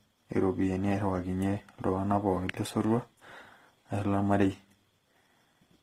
iropiyiani airiwakinye iltun'ganak pooki le sotua olol marei.